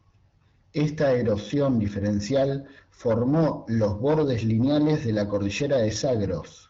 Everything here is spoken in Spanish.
Esta erosión diferencial formó los bordes lineales de la cordillera de Zagros.